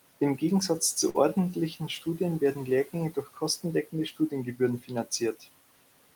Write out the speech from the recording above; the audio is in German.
Im Gegensatz zu ordentlichen Studien werden Lehrgänge durch kostendeckende Studiengebühren finanziert.